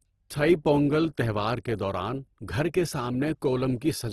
تھئی پونگل تہوار کے دوران گھر کے سامنے کولم کی